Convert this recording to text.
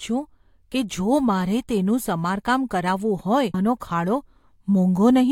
છું કે જો મારે તેનું સમારકામ કરાવવું હોય નાનો ખાડો મોંઘો નહીં